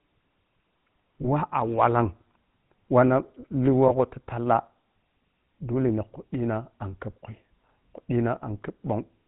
wah awallam wanna liwmegho ti talla dole na khu dina am khebkhui khu diina a’n khab khei ɓong